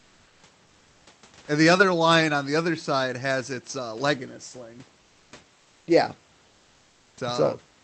And the other lion on the other side has its uh, leg in a sling. Yeah. So, so